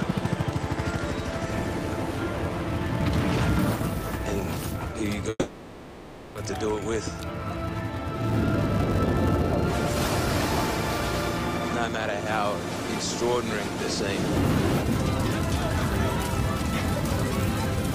And who you got to do it with. No matter how extraordinary the scene.